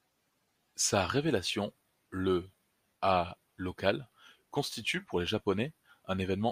Sa révélation, le à locale, constitue pour les Japonais un événement